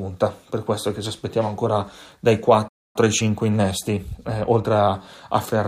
punta, per questo che ci aspettiamo ancora dai 4 ai 5 innesti, eh, oltre a, a